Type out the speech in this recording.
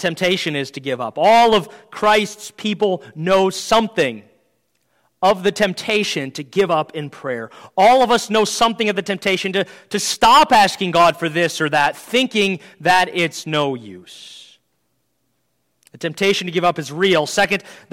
temptation is to give up. All of Christ's people know something of the temptation to give up in prayer. All of us know something of the temptation to, to stop asking God for this or that, thinking that it's no use. The temptation to give up is real. Second, the